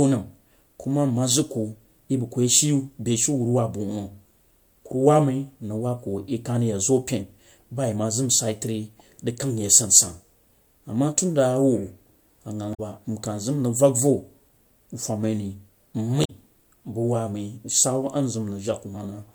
nam ku ma nma ku yeh buku yej shi bestin wuna bang wuna ku rig wab mai nkah rig wab ku yeh kah rig yak zu pan ba yeh ma zam sah yeh tri rang kang yeh a sansan, ama ton da a wuh a yangha baba nkah zam nrig vang vo wuh fam mai ri nmai bang waa bang sam nzam nrig vang ku hah na